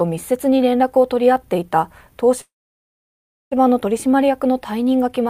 密接に連絡を取り合っていた東芝の取締役の退任が決ま